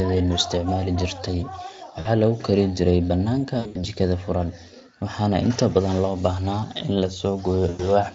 bulshadeennu isticmaali jirtay. Waxaa lagu kari jiray banaanka ama jikada furan, waxaana inta badan loo baahnaa in la soo gooyo alwaax